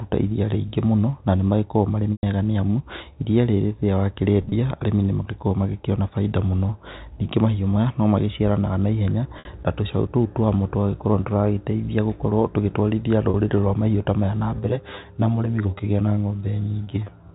iria rĩingĩ mũno na nĩmagĩkoragwo marĩ mega nĩamu iria rĩrĩ rĩrĩa wakĩrĩendia arĩmi nĩmagĩkoragwo magĩkĩona baida mũno. Ningĩ mahiũ maya no magĩciaranaga na ihenya, na tũcaũ tũu twamo tũgagĩkorwo nĩ tũragĩteithia gũkorwo tũgĩtwarithia rũrĩrĩ rwa mahiũ ta maya na mbere, na mũrĩmi gũkĩgĩa na ng'ombe nyingĩ.